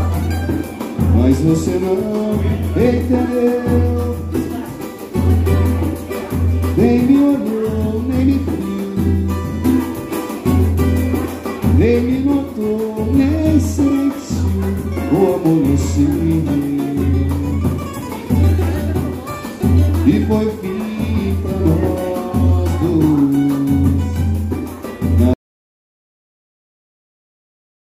mas você não entendeu para nós dois Nada